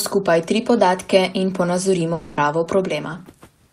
skupaj tri podatke in ponazorimo naravo problema.